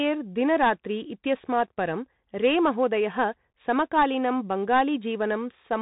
दिन रात्रि इत्यस्मात् परं, रे महोदयः समकालीनं बङ्गाली जीवनं